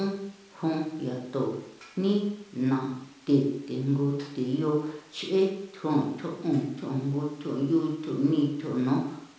jon, yatu, jni, na, the, the jngu, the yu, ch'e, thjon, thon 'on, thon jngu, thon yu, thon ni, thon nu,